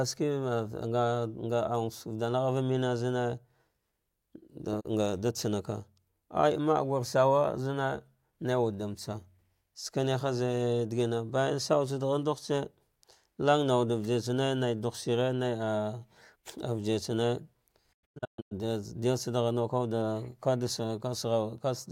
ngashivi an gh ausuke vaɗanah vamune zare za va tsanaka ayy magur suwa zanne naiwaɗ ɗa mbatsa skure harz ɗigima bayan sawatsa wuɗe gharnɗughtse ian gnau ga vijir tsane nai ɗugh shir nai ah vijirysane langtir kawuɗe vada